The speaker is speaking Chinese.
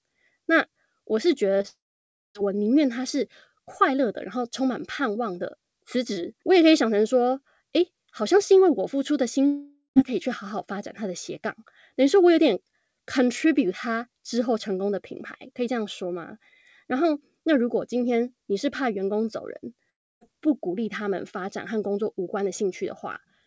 那我是觉得，身我宁愿他是快乐的，然后充满盼望的辞职。我也可以想成说，诶，好像是因为我付出的薪他可以去好好发展他的斜杠。等于说我有点 contribute 他之后成功的品牌，可以这样说吗？然后，那如果今天你是怕员工走人，不鼓励他们发展和工作无关的兴趣的话？